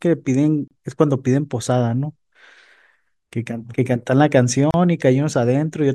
que piden, es cuando piden posada, ¿no? Que, can- que cantan la canción y que hay unos adentro y